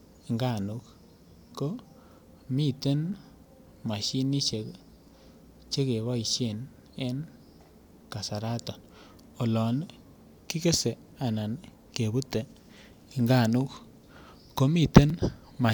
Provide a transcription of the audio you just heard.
nganuk ko miten moshinishek che keboishen en kasaraton olon kigese anan kebute nganuk ko miten